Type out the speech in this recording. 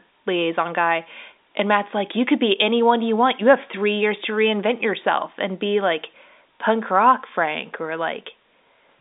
liaison guy. And Matt's like, You could be anyone you want. You have three years to reinvent yourself and be like punk rock Frank or like